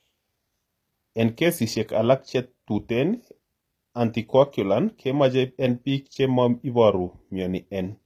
En kesisiek alak che tuten anticoagulant kemoche en pik chemo iporu mioni en